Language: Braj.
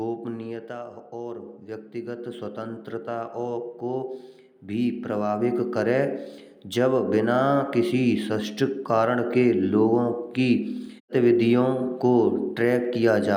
गोपनीयता और व्यक्तिगत स्वतंत्रता को भी प्रभावित करे, जब बिना किसी स्पष्टिक कारण के लोगों की गतिविधियों को ट्रैक किया